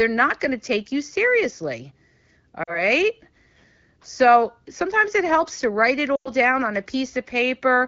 they're not going to take you seriously. All right. So sometimes it helps to write it all down on a piece of paper,